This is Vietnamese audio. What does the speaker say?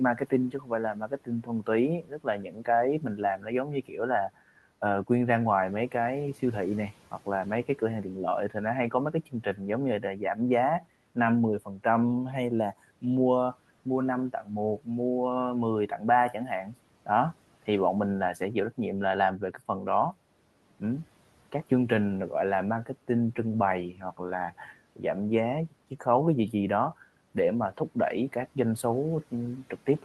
marketing chứ không phải là marketing thuần túy tức là những cái mình làm nó giống như kiểu là ờ, quyên ra ngoài mấy cái siêu thị này hoặc là mấy cái cửa hàng tiện lợi thì nó hay có mấy cái chương trình giống như là giảm giá năm mười phần trăm hay là mua mua năm tặng một mua 10 tặng ba chẳng hạn đó thì bọn mình là sẽ chịu trách nhiệm là làm về cái phần đó ừ. các chương trình gọi là marketing trưng bày hoặc là giảm giá chiết khấu cái gì gì đó để mà thúc đẩy các doanh số ừ, trực tiếp